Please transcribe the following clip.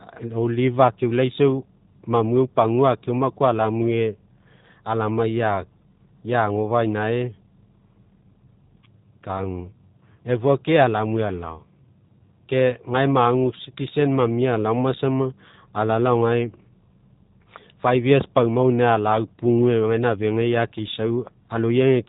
leave akeulaisau, mamue ue pagua akeoma koa alamue, alamai ai agofa'a inae, kagu afua kai alamue alalao. Ke gae magu citizen mamia alaoma sama, alalao gae five years pauma inae alaupugua, gaina afegai, akeisau aloi